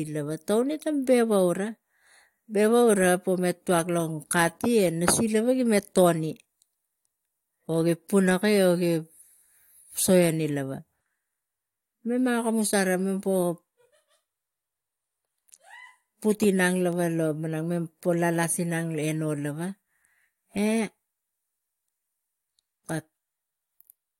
touni tang beva lakos e gura beva ga pome tuak lo tang kati e nasi lava gi tani o gi ponaki wo rik su ani lava mem akamus ara mem put inang lo po lalas ina eno lava e kak